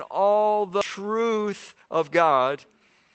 all the truth of God